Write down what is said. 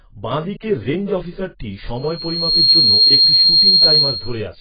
বাঁদিকের রেঞ্জ অফিসারটি সময় পরিমাপের জন্য একটি শুটিং টাইমার ধরে